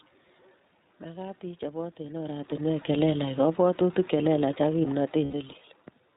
Magat ichopot ak orantiwek che lelach kabwatutik che lelach ak kimnatet ne lel